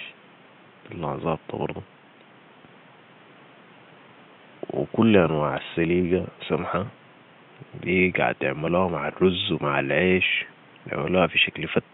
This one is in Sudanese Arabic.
بتطلع ظابطة برضو ، وكل انواع السليقة سمحة دي قاعد يعملوها مع الرز و مع العيش بيعملوها في شكل فتة